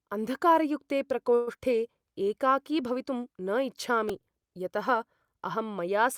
अन्धकारयुक्ते प्रकोष्ठे एकाकी भवितुम् न इच्छामि यतः अहं मया